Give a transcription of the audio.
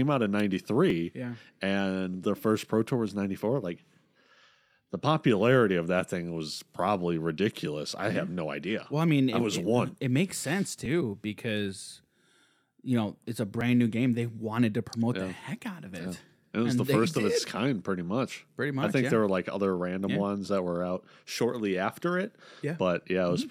out in 93 yeah. and their first pro tour was 94 like the popularity of that thing was probably ridiculous i have no idea well i mean it, was it, one it makes sense too because you know it's a brand new game they wanted to promote yeah. the heck out of it yeah. And it was and the first did. of its kind, pretty much. Pretty much. I think yeah. there were like other random yeah. ones that were out shortly after it. Yeah. But yeah, it was mm-hmm.